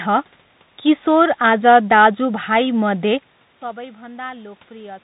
किशोर आज दाजुभाइमध्ये सबैभन्दा लोकप्रिय